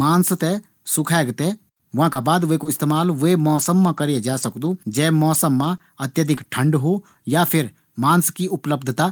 थें जैविक खेती का उत्पादन मा अजैविक खेती का उत्पादन की तुलना मा अधिक उत्पादन लागत कू सामना